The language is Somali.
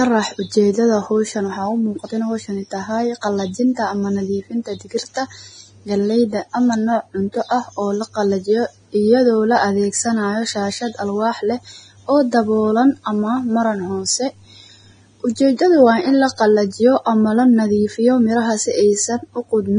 sharrax ujeedada hawshan ,waxaa u muuqata in hawshani tahay qallajinta ama nadiifinta digirta ,galleyda ama nooc cunta ah oo la qallajiyo ,iyadoo la adeegsanaayo shashad alwaax leh oo daboolan ama maran hoose. Ujeedadu waa in la qallajiyo ama la nadiifiyo miraha si aysan u qudhmin